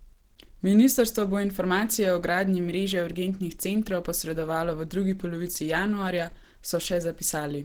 Ministrstvo bo informacije o gradnji mreže urgentnih centrov posredovalo v drugi polovici januarja, so še zapisali.